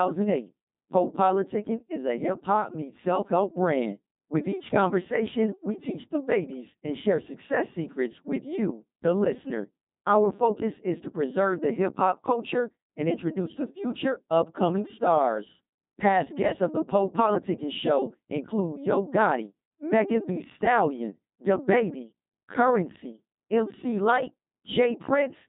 2008. Poe Politicking is a hip hop meets self help brand. With each conversation, we teach the babies and share success secrets with you, the listener. Our focus is to preserve the hip hop culture and introduce the future upcoming stars. Past guests of the Poe Politicking Show include Yo Gotti, Megan Thee Stallion, DaBaby, Currency, MC Lyte, Jay Prince,